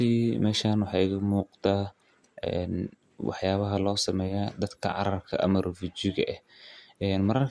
meshan maxaa iga muqda waxaa laa sameya